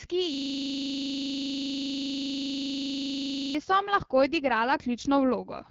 servisom lahko odigrala ključno vlogo.